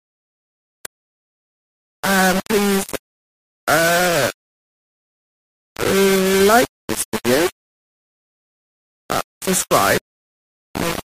Um, please uh, like this video. Well, subscribe. I mean,